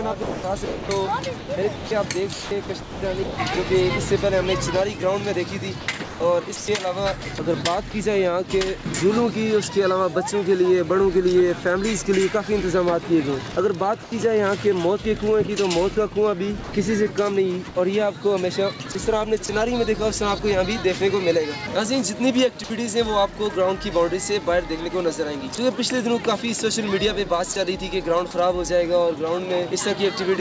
मैंने आपको दिखा सके तो मेरे पीछे आप देख सकते हैं कश्ती डाली जो कि इससे पहले हमने चिनारी ग्राउंड में देखी थी और इसके अलावा अगर बात की जाए यहाँ के झूलों की उसके अलावा बच्चों के लिए बड़ों के लिए फैमिलीज़ के लिए काफ़ी इंतजाम किए गए अगर बात की जाए यहाँ के मौत के कुएँ की तो मौत का कुआँ भी किसी से कम नहीं और ये आपको हमेशा जिस तरह आपने चिनारी में देखा उस तरह आपको यहाँ भी देखने को मिलेगा नाजीन जितनी भी एक्टिविटीज़ हैं वो आपको ग्राउंड की बाउंड्री से बाहर देखने को नजर आएंगी चूँकि तो पिछले दिनों काफ़ी सोशल मीडिया पर बात चल रही थी कि ग्राउंड ख़राब हो जाएगा और ग्राउंड में इस तरह की एक्टिविटीज़